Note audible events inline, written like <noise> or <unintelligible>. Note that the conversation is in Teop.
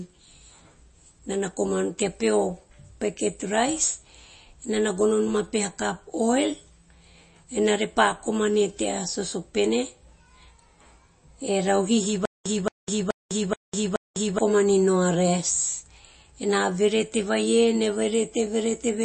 Nona komanom <unintelligible> teo peho packet rice enana gono enom a peha cup oil ena repa komane tea sosopene, erau hihiva koma ninao a rice ena vevete vai e, ne vevete- vevete-